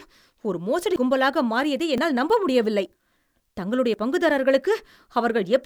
ஒரு மோசடிக் கும்பலாக மாறியதை என்னால் நம்ப முடியவில்லை. தங்களுடைய பங்குதாரர்களுக்கு அவர்கள்